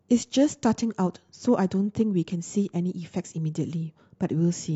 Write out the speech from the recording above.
is just starting out so I don't think we can see any effects immediately but we'll see